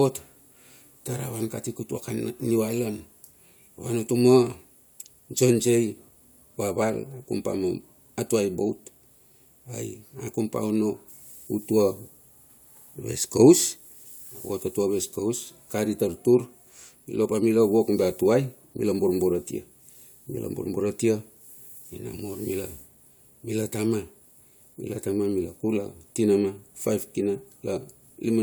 tara van katikutuaka niu ailan. Avan utuma john. J vaval akum pa me, atuai boat ai akum paono utua west coast. avot atua west coast, a kar i tar tur ilo pa mila vua kumbe atuai. Mila borbor atia, mila borbor atia, ai namur mila tama. Mila tama, mila kul atinama five kina. Lima